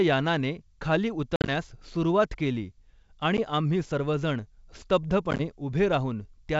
यानाने खाली उतरण्यास सुरवात केली आणि आम्ही सर्वजण स्तब्धपणे उभे राहुन